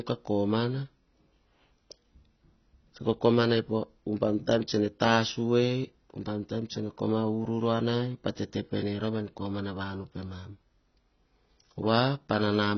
kakomana kokomanai po hubam taim tsene tasu ehi. Hubam taim tsene komana ururunai pa tete pemam en vanu. voa pa na